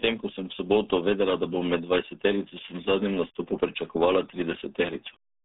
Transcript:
Medtem ko sem v soboto vedela, da bom med dvajseterico, sem v zadnjem nastopu pričakovala trideseterico.